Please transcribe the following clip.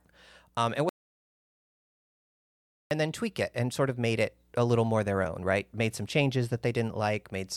Um, and what and then tweak it and sort of made it a little more their own, right? Made some changes that they didn't like, made